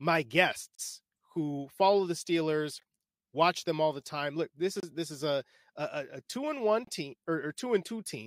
my guests who follow the Steelers, watch them all the time. Look, this is this is a a, a two and one team or, or two and two team,